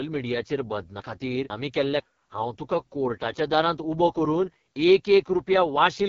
मीडियाचेर बदनामी केल्ल्याखातीर हांव तुकां कोर्टाच्या दारांत उबो करून एकएक रुपया वाशील